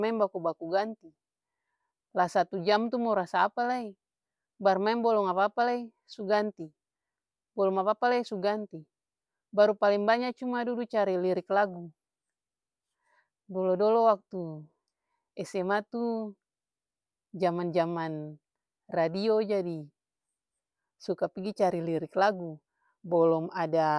barmaeng baku-baku ganti. Lah satu jam tuh mo rasa apalai, barmaeng balong apa-apalai su ganti, balong apa-apalai su ganti. Baru paleng banya cuma dudu cari lirik lagu. Dolo-dolo waktu sma tuh jaman-jaman radio jadi suka pigi cari lirik lagu balom ada.